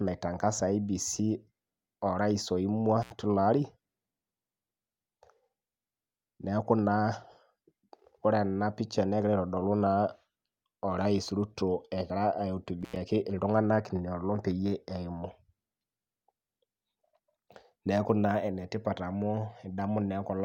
nai tangaza IEBC orais apa oimua tilo ari, neeku naa ore enapicha negira aitodolu naa orais Ruto ekira aiotubiaki iltung'anak inoolong peyie eimu. Neeku naa enetipat amu idamu naa enkolong